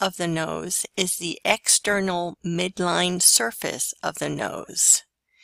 of the nose is the external midline surface of the nose.